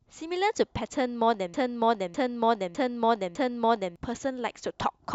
similar to pattern more than person likes to talk